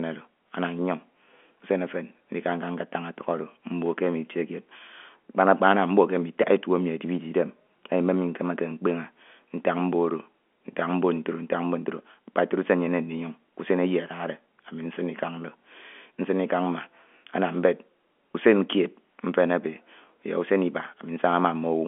oro ana nnyon usen efen ndika nketan ọfuk oro mbok ke mm'itie kied akpan akpan mbok ke mme itak etu emi edibide idem emi ndiọñọde ke mmi nkemeke mkpeñe ntak mbok ntsñ mbok ntro akpato usen nyemde ndunyoñ nsin ikañ nsin ikañ mma ana mbed usen kied ibe ọyọhọ usen iba nsaña na mmowu